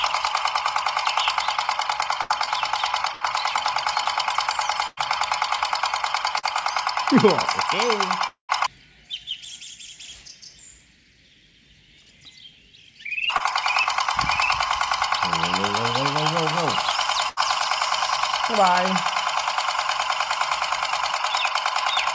Bye bye.